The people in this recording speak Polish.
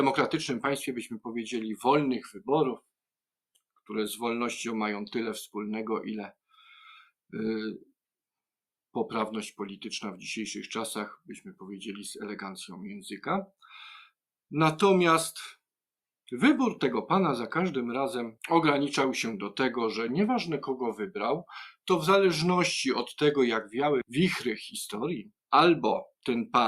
demokratycznym państwie byśmy powiedzieli wolnych wyborów, które z wolnością mają tyle wspólnego, ile Y, poprawność polityczna w dzisiejszych czasach, byśmy powiedzieli, z elegancją języka. Natomiast wybór tego pana za każdym razem ograniczał się do tego, że nieważne kogo wybrał, to w zależności od tego, jak wiały wichry historii, albo ten pan